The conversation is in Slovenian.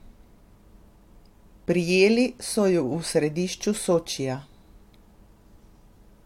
Prijeli so ju v središču Sočija.